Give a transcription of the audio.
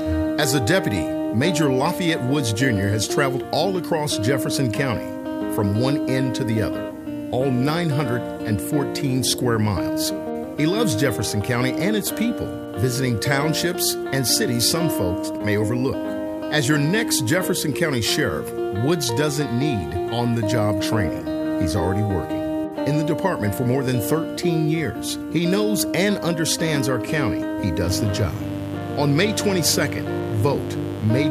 As a deputy, Major Lafayette Woods Jr. has traveled all across Jefferson County from one end to the other, all 914 square miles. He loves Jefferson County and its people, visiting townships and cities some folks may overlook. As your next Jefferson County Sheriff, Woods doesn't need on the job training. He's already working. In the department for more than 13 years, he knows and understands our county. He does the job. On May 22nd, Vote Major